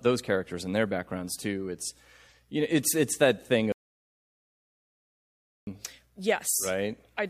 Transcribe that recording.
those characters and their backgrounds too, it's, you know, it's, it's that thing Yes. Right? I